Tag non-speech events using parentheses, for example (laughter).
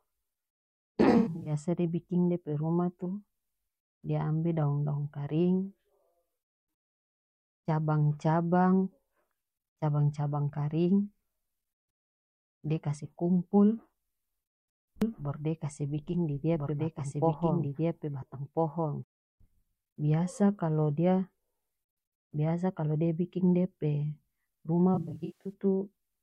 (noise) biasa dia biking dia pe rumah tu dia ambe daun daun karing (noise) cabang cabang-cabang cabang karing dia kase kumpul (noise) baru dia kase biking di dia pe batang pohong (noise) biasa (noise) kalo dia biasa kalo dia biking dia pe rumah bagitu tu